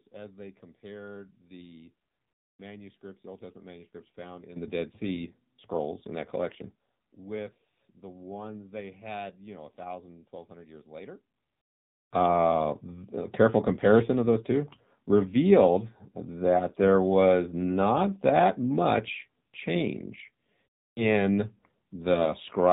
as they compared the manuscripts, the Old Testament manuscripts found in the Dead Sea Scrolls in that collection with the ones they had, you know, 1,000, 1,200 years later. Uh, careful comparison of those two revealed that there was not that much change in the scribal